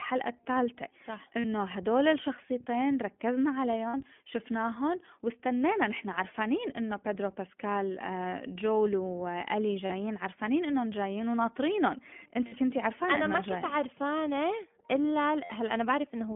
بالحلقه الثالثه صح انه هدول الشخصيتين ركزنا عليهم شفناهم واستنينا نحن عرفانين انه بيدرو باسكال آه، جول والي جايين عرفانين انهم جايين وناطرينهم انت كنتي عرفانه انا ما كنت عرفانه الا هلا انا بعرف انه هو